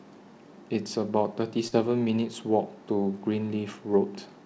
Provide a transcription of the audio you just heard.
It's about thirty seven minutes' Walk to Greenleaf Road